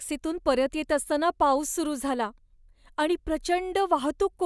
टॅक्सीतून परत येत असताना पाऊस सुरू झाला आणि प्रचंड वाहतूक